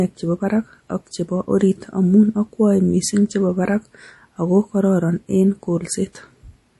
chebo barak ak chebo orit amu akwoen missing chebo barak ako kororon eng kolset